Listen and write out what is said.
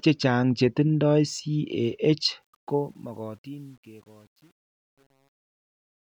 chechang' che tindo CAH ko makatin ke kochi steroids si